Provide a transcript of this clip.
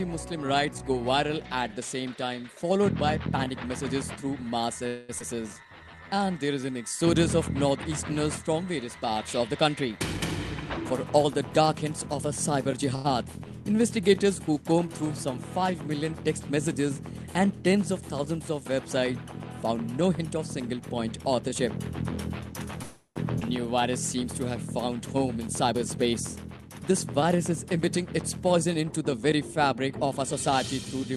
anti-Muslim riots go viral at the same time, followed by panic messages through mass SMSs. And there is an exodus of Northeasterners from various parts of the country. For all the dark hints of a cyber jihad, Investigators who combed through some 5 million text messages and tens of thousands of websites found no hint of single point authorship. A new virus seems to have found home in cyberspace. This virus is emitting its poison into the very fabric of our society through